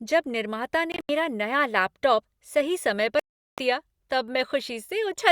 जब निर्माता ने मेरा नया लैपटॉप सही समय पर दिया तब मैं खुशी से उछल